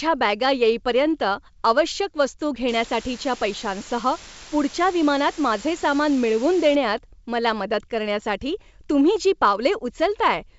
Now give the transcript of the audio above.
बॅगा येईपर्यंत आवश्यक वस्तू घेण्यासाठीच्या पैशांसह, पुढच्या विमानात माझे सामान मिळवून देण्यात मला मदत करण्यासाठी तुम्ही जी पावले उचलताय